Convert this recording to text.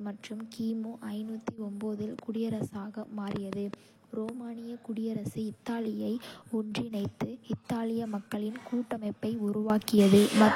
மற்றும் கிமு 509 இல் குடியரசாக மாறியது. ரோமானிய குடியரசு இத்தாலியை ஒன்றிணைத்து இத்தாலிய மக்களின் கூட்டமைப்பை உருவாக்கியது